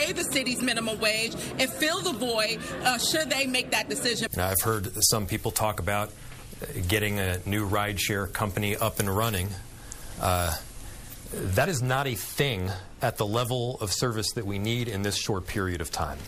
the city's minimum wage and fill the void uh, should they make that decision. Now, I've heard some people talk about getting a new rideshare company up and running. Uh, that is not a thing at the level of service that we need in this short period of time.